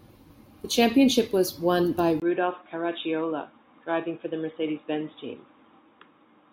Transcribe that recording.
The championship was won by Rudolf Caracciola, driving for the Mercedes-Benz team.